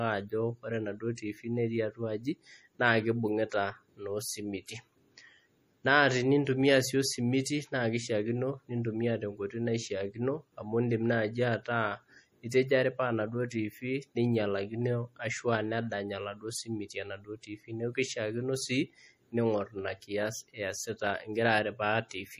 ajo enaduo tifii entii atua aji naa keibung'uta naa osimiti. Naa tenintumiya sii osimiti naa keishaakino nintumiya te nkoitoi naishaakino amu indim naaji ataa itejo aripaa enaduo tifii neinyalakino ashu nedanya enaduo esimiti enaduo tifii, naaku keishaakino sii niing'or ina kias iesita, igira aripaa tifii